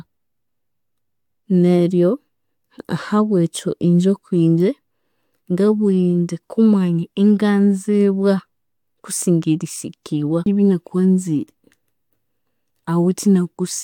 Neryo habwekyo inje okwinje kubugha indi komwanya inganzibwa kusinga erisikibwa amabiribya inakwanzire, awithe inakusikya.